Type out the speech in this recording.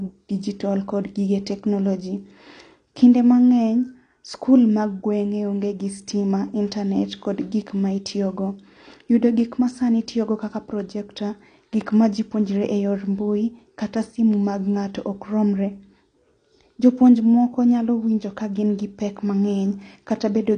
digital kod gige teknoloji. Kinde mang'eny skul mag gweng'e onge gi stima ,internet kod gik ma itiyogo. Yudo gik masani itiyogo kaka projector gik ma ji puonjre eyor mbui kata simu mag ng'ato ok romre. jopuonj moko nyalo winjo kagin gi pek mang'eny kata bedo